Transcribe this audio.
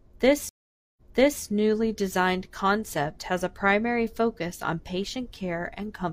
This newly designed concept has a primary focus on patient care and